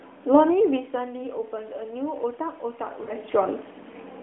Lonnie recently opened a new Otak Otak restaurant